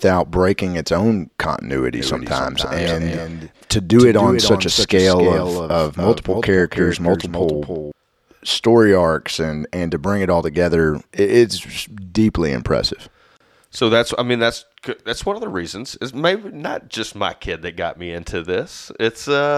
without breaking its own continuity sometimes, and yeah. to do it on such a scale of of multiple characters, multiple story arcs, and and to bring it all together, it's deeply impressive. So that's I mean that's that's one of the reasons is maybe not just my kid that got me into this. It's